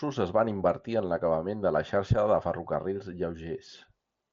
es van invertir en l'acabament de la xarxa de ferrocarrils lleugers.